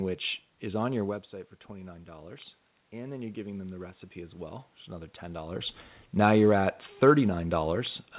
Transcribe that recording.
which is on your website for $29. And then you're giving them the recipe as well, which is another $10. Now you're at $39.